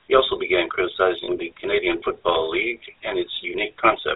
He also began criticizing the Canadian Football League, and its unique concept.